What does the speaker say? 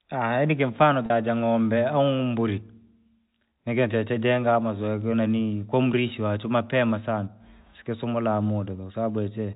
yaani kimfano jaa jang'ombe au mburi, ni kintu chee chejenga mazoea geninii komlishi wachwe, mapema sana, sikisumbula muntu vii sababu yachee,